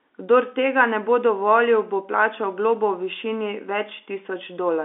Kdor tega ne bo dovolil, bo plačal globo v višini več tisoč